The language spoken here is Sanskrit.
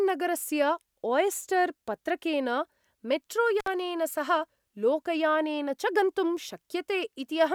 लण्डन्नगरस्य ओयस्टर पत्रकेन मेट्रोयानेन सह लोकयानेन च गन्तुं शक्यते इति